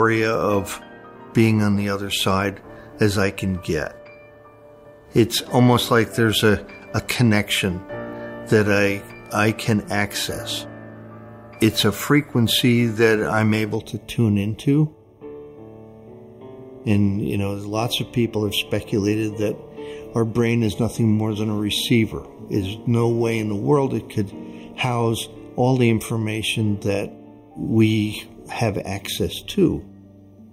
of being on the other side, as I can get. It's almost like there's a, a connection that I, I can access. It's a frequency that I'm able to tune into. And, you know, lots of people have speculated that our brain is nothing more than a receiver. There's no way in the world it could house all the information that we have access to.